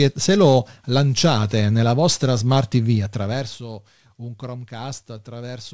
se lo, lanciate nella vostra smart TV attraverso un Chromecast, attraverso